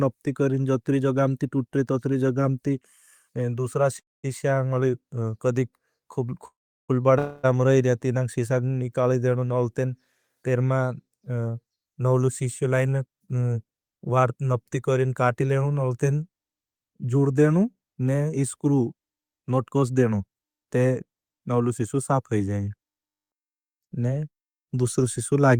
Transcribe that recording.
नप्ति करैं ज तूटरे त तुरी जगान ती। दूसरा सीशी अगर मुझा कदी खुलबाड़ा मर रहै तीनाक सीचा फूटी निकाले देनो। न आलतेन तेरमा नौलू सीशो लाएं वारध नप्ति करैं काटी लेनो, न अलतेन जुड देन नावलो शिसू साफ होई जाए और दूसरो शिसू लागी